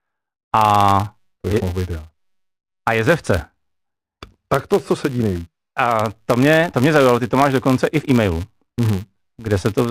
A to je, mohl být já. A jezevce. Tak to, co sedí nejvíc. A to mě, to mě zaujalo, ty to máš dokonce i v e-mailu. Mm-hmm. Kde se to